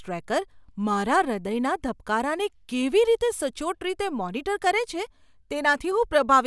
tracker મારા હૃદયના ધબકારાને કેવી રીતે સચોટ રીતે મોનિટર કરે છે તેનાથી હું પ્રભાવિત